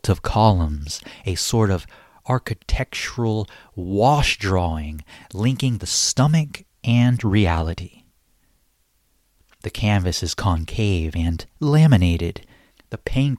of columns, a sort of architectural wash drawing linking the stomach and reality. The canvas is concave and laminated. The painting